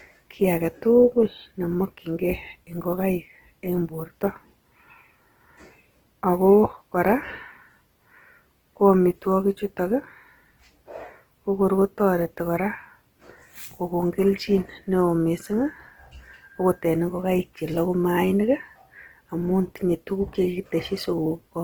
kii agetukul nemokingee ingokaik en borto ako Koraa ko omitwokik chuton ko kor kotoreti koraa kokon keljin neo missing okot en ingokaik cheloku mainik kii amun tinye tukuk chekikiteshi sikomuch